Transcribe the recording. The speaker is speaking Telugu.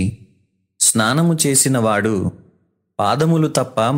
స్నానము చేసినవాడు పాదములు తప్ప